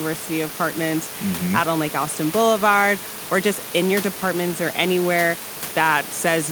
university apartments, mm-hmm. out on Lake Austin Boulevard, or just in your departments or anywhere that says